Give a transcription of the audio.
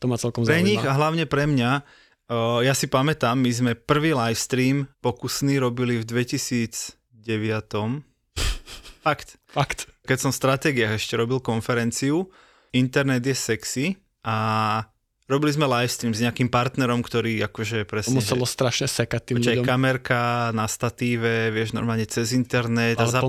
To ma celkom zaujíma. Pre nich a hlavne pre mňa, ja si pamätám, my sme prvý live stream pokusný robili v 2009. Fakt. Fakt. Keď som v stratégiách ešte robil konferenciu, internet je sexy a Robili sme live stream s nejakým partnerom, ktorý akože presne... Muselo že, strašne sekať tým ľuďom. kamerka na statíve, vieš, normálne cez internet. Ale a